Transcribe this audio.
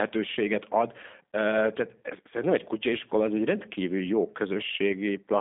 lehetőséget ad. Tehát ez, szerintem egy kutyaiskola az egy rendkívül jó közösségi